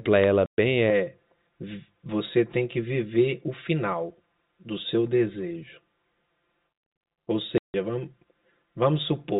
ela bem é: "Vi- você tem que viver o final do seu desejo. Ou seja, vamos, Vamos supor,